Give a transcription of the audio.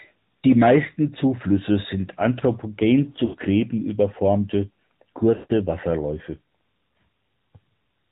Die meisten Zuflüsse sind anthropogen zu Gräben überformte, kurze Wasserläufe.